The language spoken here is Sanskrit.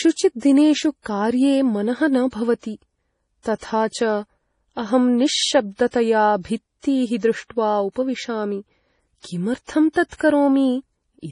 केषुचित् दिनेषु कार्ये मनः न भवति, तथा च अहं निश्शब्दतया भित्तीः दृष्ट्वा उपविशामि, किमर्थं तत् करोमि